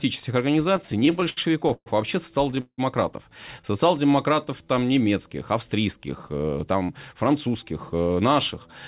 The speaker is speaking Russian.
организаций, не большевиков, а вообще социал-демократов. Социал-демократов там немецких, австрийских, там французских, наших